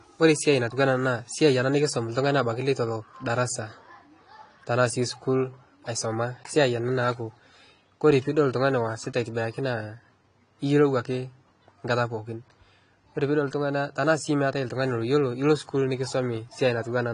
Ore esiai natiu anaa ena naa siai ena nikisom oltung'ani abaki leitu elo darasa tenaa sii school aisoma. Esiai ena naaku kore pidol oltung'ani oasita aitibiraki naa iyiolou ake nkata pookin. Ore pidol iltung'ana tenaa sii meetai oltung'ani loyiolo ilo school nikisomi siai natiu anaa